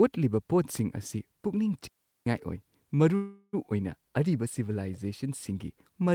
ꯎꯠꯂꯤꯕ ꯄꯣꯠꯁꯤꯡ ꯑꯁꯤ ꯄꯨꯛꯅꯤꯡ ꯆꯤꯡꯁꯤꯟꯅꯤꯡꯉꯥꯏ ꯑꯣꯏ, ꯃꯔꯨꯑꯣꯏꯅ ꯑꯔꯤꯕ ꯁꯤꯕꯤꯂꯥꯏꯖꯦꯁꯟꯁꯤꯡ ꯃꯔꯤ